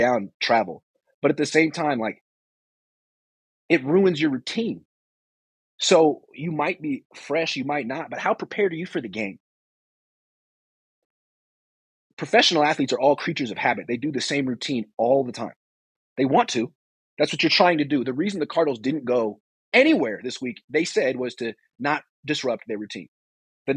down travel, but at the same time, like it ruins your routine. So you might be fresh, you might not, but how prepared are you for the game? Professional athletes are all creatures of habit. They do the same routine all the time. They want to. That's what you're trying to do. The reason the Cardinals didn't go anywhere this week, they said, was to not disrupt their routine. The